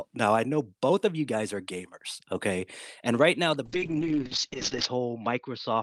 now I know both of you guys are gamers, okay? And right now the big news is this whole Microsoft